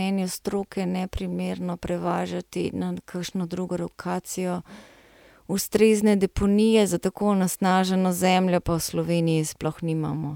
mnenju stroke neprimerno prevažati na kakšno drugo lokacijo, ustrezne deponije za tako onesnaženo zemljo pa v Sloveniji sploh nimamo.